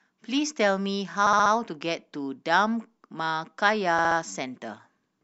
please tell me how to get to Dhammakaya Centre